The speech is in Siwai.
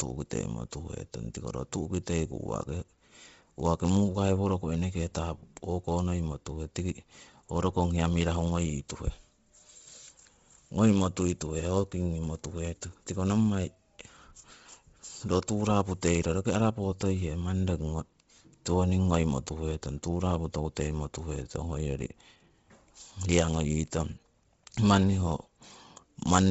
tu'ki teimo tuhetong, tiko ro tu'ki teiku uwaki, uwaki mukaiworoku eneke tapu o'konoimotuhe tiki ho rokong hiya mirahu ngoyi tuhe. Ngoimo tuituhe ho kingimmo tuhetong, tiko nommai, ro turapo teiro roki arapo toihe. Manni roki tiwoning ngoimo tuhetong turapu toku teimo tuhetong hoyori hiya ngoyitong, manni ho, manni